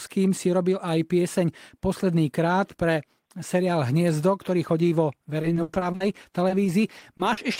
si robil aj pieseň Posledný krát pre seriál Hniezdo, ktorý chodí vo verejnoprávnej televízii. Máš ešte